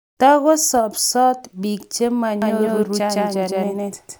tukusobsot biik che manyoru chanjoit